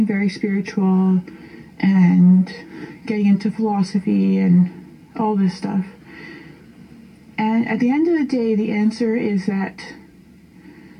very spiritual and getting into philosophy and all this stuff. And at the end of the day, the answer is that